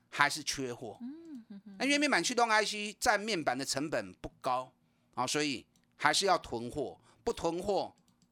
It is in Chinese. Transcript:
还是缺货。嗯。那因为面板驱动 IC 占面板的成本不高啊，所以还是要囤货，不囤货